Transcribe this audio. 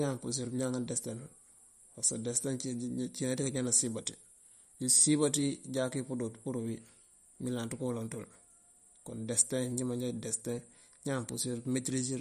ñáan purirëţ pëñaŋa desëteenul parsëkë desëteen cina dikañan nasiëmbaţi, wi nasiëmbaţi jaakëwi pëdo pur wi mëyëlanţ kolanţul kon desëteen. nji manja desëteen ñáan purirëţ pëmetërisir